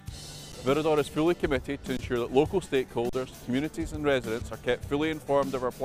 Viridor is fully committed to ensure that local stakeholders, communities and residents are kept fully informed of our